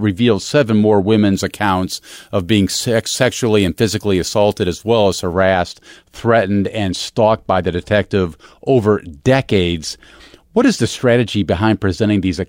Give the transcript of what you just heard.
revealed seven more women's accounts of being sex- sexually and physically assaulted, as well as harassed, threatened, and stalked by the detective over decades. What is the strategy behind presenting these